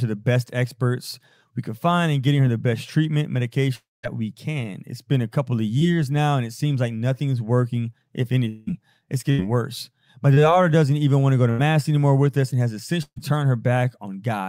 to the best experts we can find and getting her the best treatment medications that we can. It's been a couple of years now and it seems like nothing's working. If anything, it's getting worse. My daughter doesn't even want to go to mass anymore with us and has essentially turned her back on God.